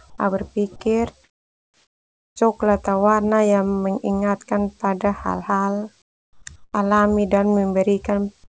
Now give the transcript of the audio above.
Au berpikir coklat warna yang mengingatkan pada hal-hal alami dan memberikan